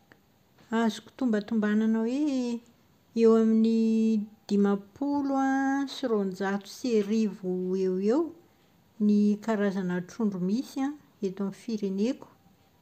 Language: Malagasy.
Azoko tombatombanana hoe eo amin'ny dimampolo sy roanjato sy arivo eo ho eo ny karazana trondro misy an eto amin'ny fireneko.